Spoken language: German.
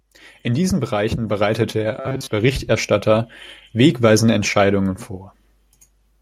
In diesen Bereichen bereitete er als Berichterstatter wegweisende Entscheidungen vor.